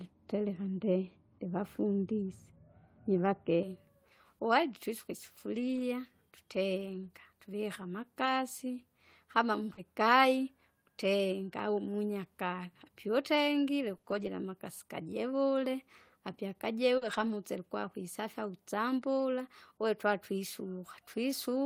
tereka ndee, ndevafundisye, nyivagene, uwari twisuke isufuria, tutenga, tuvika tuvika amakasi, hamamkikai, kutenga au munyakala piutengire ukujila amakasi kajevule, apyakajevu kamusele kwakwisafya usambula wetwatwisiku twisuka